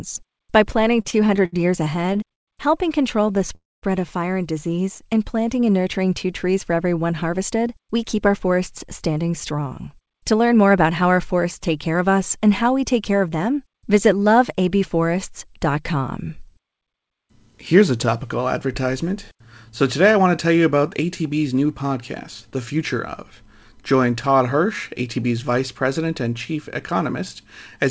By planning 200 years ahead, helping control the spread of fire and disease, and planting and nurturing two trees for every one harvested, we keep our forests standing strong. To learn more about how our forests take care of us and how we take care of them, visit loveabforests.com. Here's a topical advertisement. So today I want to tell you about ATB's new podcast, The Future of. Join Todd Hirsch, ATB's Vice President and Chief Economist, as